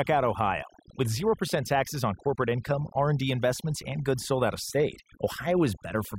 out Ohio. With 0% taxes on corporate income, R&D investments, and goods sold out of state, Ohio is better for